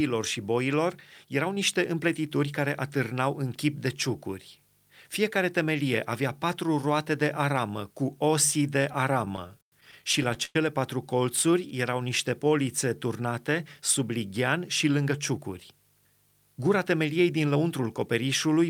leilor și boilor, erau niște împletituri care atârnau în chip de ciucuri. Fiecare temelie avea patru roate de aramă cu osii de aramă și la cele patru colțuri erau niște polițe turnate sub lighean și lângă ciucuri. Gura temeliei din lăuntrul coperișului